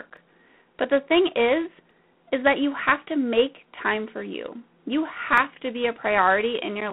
work. But the thing is, is that you have to make time for you. You have to be a priority in your